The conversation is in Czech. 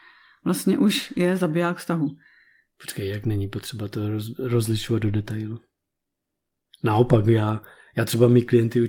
vlastně už je zabiják vztahu. Počkej, jak není potřeba to roz, rozlišovat do detailu? Naopak, já já třeba mý klienty